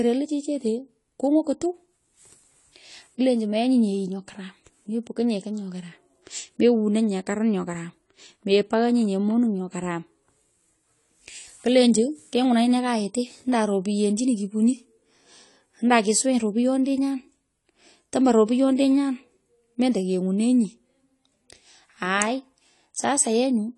kerelu chichete. kungwun kutuw. kulench meanyi ye yii nyo karam meoukonyi nye ko nyo karam. mewononyi nye karam nyo karam. mepaghanyi. nye monuny nyo karam. kolench. kengwunanyui nee kayete andan ropyen cheni kipunyi andan kisuwenyi ropyendenyan. tomo ropyondenyan mendokengwonenyi aaai sasa yenu